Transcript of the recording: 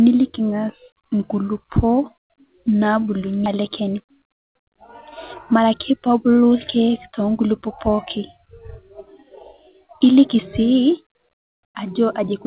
ilikii ng'aas nkulupoo nabulunye ale kenii. Mara ake peebuluu kee to nkulupoo pooki iliiki sii ajo kajii